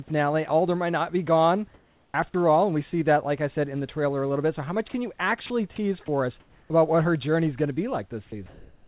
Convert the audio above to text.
finale, Alder might not be gone after all, and we see that, like I said, in the trailer a little bit. So how much can you actually tease for us about what her journey is going to be like this season?